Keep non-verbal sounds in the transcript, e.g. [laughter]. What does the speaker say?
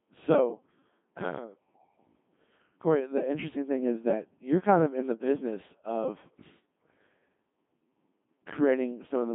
So. [clears throat] Corey, the interesting thing is that you're kind of in the business of creating some of the